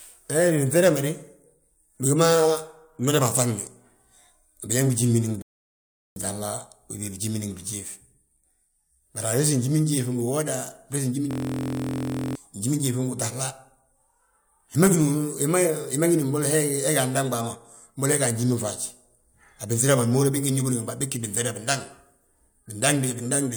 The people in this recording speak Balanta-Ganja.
binŧida ma de, bigi ma gloda a ŧagni, biñaŋ bijimin ngi bitahla, uben bijimin ngi bijiif. Bari a resi njiminjiif ngi uwoda, brsei njimin njiminjiif ngu utahla. Wi ma gíni mbolo hee ga andaŋ hiinda bâa ma, mbolo he ga a njiminfaaj, a binŧida ma, bigi ma húrin yaa ngi bég inyóbodi gimanda bég gí binŧida bindaŋ bindaŋ, bindaŋ de,